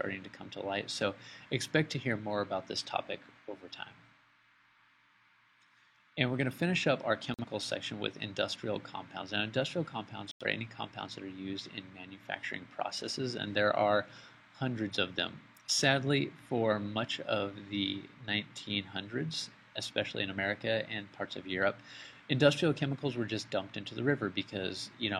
starting to come to light. So expect to hear more about this topic over time. And we're going to finish up our chemical section with industrial compounds. Now, industrial compounds any compounds that are used in manufacturing processes, and there are hundreds of them. Sadly, for much of the 1900s, especially in America and parts of Europe, industrial chemicals were just dumped into the river because, you